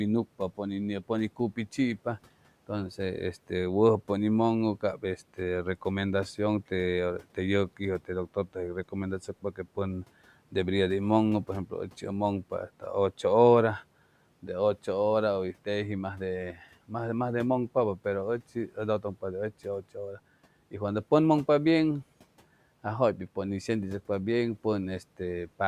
nucpa pʉn pʉn y cupi chipa entonces wʉjʉ pʉn hʉy mʉŋʉ cap este recomendacion te este te yʉquijʉ te doctor hʉy recʉmendachʉcpa que pʉn deberia dey mʉŋʉ por ejemplo ʉchi ʉ mʉŋpa ocho hora de ocho hora ʉ teji majde majde majde mʉŋpapʉ pero ʉchi ʉd ʉtʉŋpa de ʉchi ocho hora y cuando pʉn mʉŋpa bien a jʉypit pʉn hʉy sentichʉcpa bien pʉn este